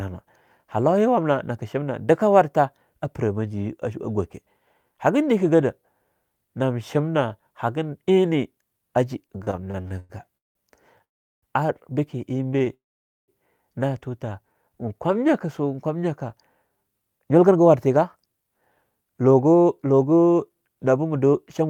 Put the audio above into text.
haloya wamna na ke shimna dike wartha a pirama ji a gwake hagin dike gadah na shimna hagin eini aji gamna niga ar beke natuta ein kwamnyaka su ein kwamnyaka nyulgin ga warthe ga lugu lugu nabu ma du shamu